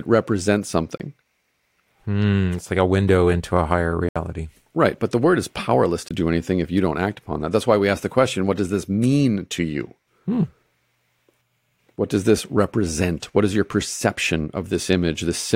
It represents something. Mm, it's like a window into a higher reality. Right, but the word is powerless to do anything if you don't act upon that. That's why we ask the question, what does this mean to you? Hmm. What does this represent? What is your perception of this image, this symbol?